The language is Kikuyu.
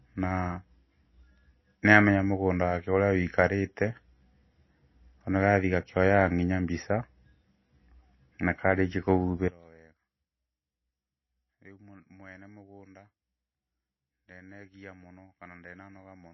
na nĩamenya mũgũnda wake ũrĩa ũigakarĩte ona arathii akĩoyaga nginya mbica na karĩkia kũbubĩra owega. Rĩũ mwene mũgũnda ndenegiia mũno kana ndenanoga mũno